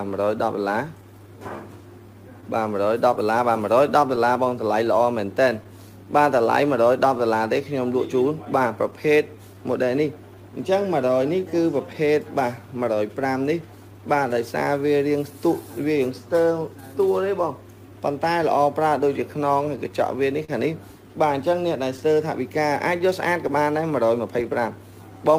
ាទ110ដុល្លារបាទ110ដុល្លារបាទ110ដុល្លារបងតម្លៃល្អមែនតើបាទតម្លៃ110ដុល្លារទេខ្ញុំលក់ជូនបាទប្រភេទ model នេះអញ្ចឹង100នេះគឺប្រភេទបាទ105នេះបាទដោយសារវារៀងស្ទុវារៀងស្ទើតួទេបងប៉ុន្តែល្អប្រើដូចជាខ្នងហើយកញ្ចក់វានេះខាងនេះបាទអញ្ចឹងអ្នកដែលស្ទើថាវិការអាចយកស្អាតក៏បានដែរ125បង